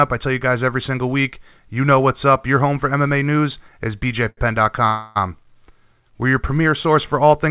I tell you guys every single week, you know what's up. Your home for MMA news is BJPenn.com. We're your premier source for all things